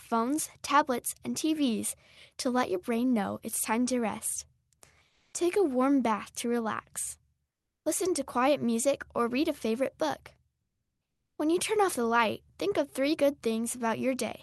phones, tablets, and TVs to let your brain know it's time to rest. Take a warm bath to relax. Listen to quiet music or read a favorite book. When you turn off the light, think of three good things about your day.